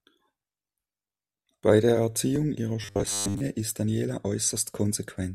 Bei der Erziehung ihrer Sprösslinge ist Daniela äußerst konsequent.